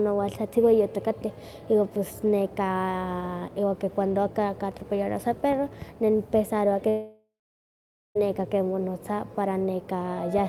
no waltzatzi iwa yotokati, iwa pues neka iwa ke cuando aka katropellarowa se perro, ne nipensarowa ke neka ke monotza para neka